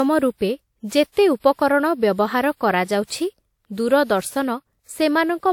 ରୂପେ, ଯେତେ ଉପକରଣ ବ୍ୟବହାର କରାଯାଉଛି, ଦୂରଦର୍ଶନ ସେମାନଙ୍କ